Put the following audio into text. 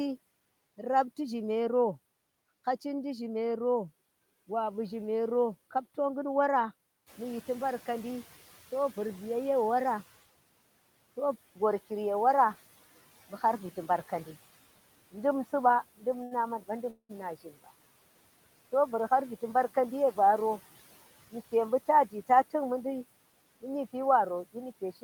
ki, rapti zhimero khachindi zhimero gwa ɓu zhimero kab- to gut wara ni yiti ɓarkandi to vur biyayya ye wora to vurr ghor kir ye wora mbu har viti mbarkanɗi. Dim si ba, ndum na man ba, ndum na zhin ba. To vur hhar viti mbarkadi ye varo nuke mbu ta gyi ta tuk mundi bu nyifi ɓaro ƙyi nuke shinanda bu